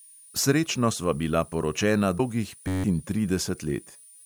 Srečno sva bila poročena dolgih petintrideset let.